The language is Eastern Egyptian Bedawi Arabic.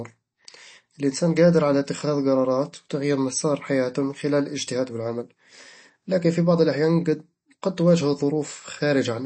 الإنسان قادر على اتخاذ قرارات وتغيير مسار حياته من خلال الاجتهاد والعمل، لكن في بعض الأحيان قد تواجهه ظروف خارجة عن